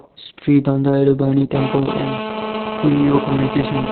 Sri Thendayuthapani Temple and Hwi Yoh Community Centre